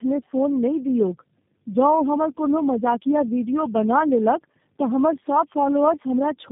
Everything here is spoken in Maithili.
फोन नहि दियौक। जँ ओ हमर कोनो मजाकिया वीडियो बना लेलक तँ हमर सभ फॉलोअर्स हमरा